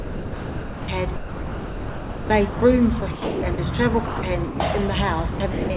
had made room for he and his travel companions in the house, having met